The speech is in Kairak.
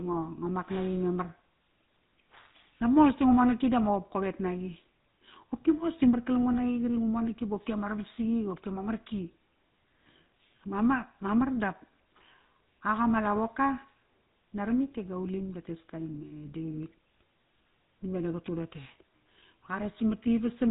ngo, ngo mak naqi memar. Dap mas da ngu monaki dama qopqovet naqi. Qopki mos di mar kalam ngo naqi qri ngu monaki baqopki ama ravatk saqi, i qopki ama ama marki. Mamar, mamar dap, ak ama lavoka naramit e Gaulim rateska ime David, di meda qa tuqum toqote, va qaret samat Ivasam